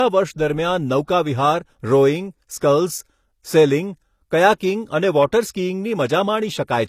વર્ષ દરમિયાન નૌકાવિહાર, રોઈંગ, સ્કલ્સ, સેલિંગ, કયાકિંગ અને વોટર સ્કીઈંગની મજા માણી શકાય